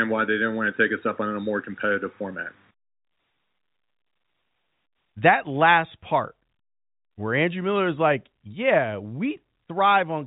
why they didn't want to take us up on a more competitive format. That last part where Andrew Miller is like, yeah, we thrive on